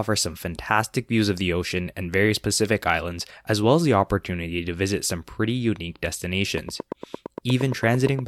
offer some fantastic views of the ocean and various Pacific islands, as well as the opportunity to visit some pretty unique destinations. Even transiting